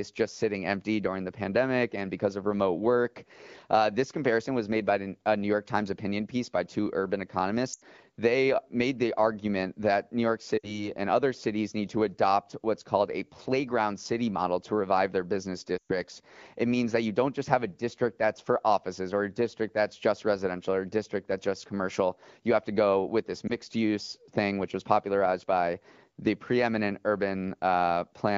just sitting empty during the pandemic and because of remote work. Uh, this comparison was made by a uh, New York Times opinion piece by two urban economists. They made the argument that New York City and other cities need to adopt what's called a playground city model to revive their business districts. It means that you don't just have a district that's for offices or a district that's just residential or a district that's just commercial. You have to go with this mixed use thing, which was popularized by the preeminent urban uh,